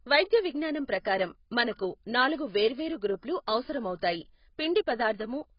వైద్య విజ్ఞానం ప్రకారం మనకు నాలుగు వేర్వేరు గ్రూపులు అవసరమవుతాయి, పిండి పదార్ధాము